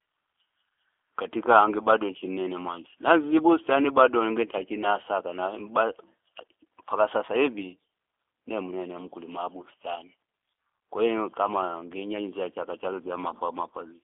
katika angeinchili nene mwanche nanazizye ibustani ange inchili nasaka mpaka sasa hivi nemwi nene mkulima wa bustani kwaiyo kama ngi inyanyi zya chaka chaka